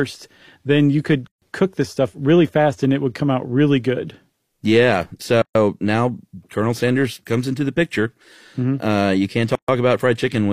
first, then you could cook this stuff really fast and it would come out really good. Yeah. So now Colonel Sanders comes into the picture. Mm-hmm. Uh, you can't talk about fried chicken